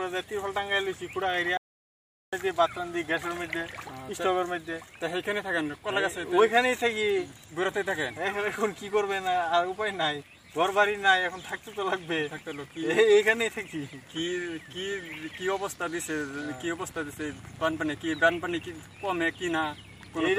যে তিরফল টাঙ্গাই লিছি কুড়া এরিয়া মধ্যে বাতান দিই গ্যাসের মধ্যে স্টোভের আচ্ছা। মধ্যে তা সেখানে থাকেন কলা গাছে ওইখানেই থাকি বেরোতে থাকেন এখন কি করবেন আর উপায় নাই ঘর বাড়ি নাই এখন থাকতে তো লাগবে থাকতে কি এইখানেই থাকি কি কি কি অবস্থা দিছে কি অবস্থা দিছে বানপানি কি বানপানি কি কমে কি না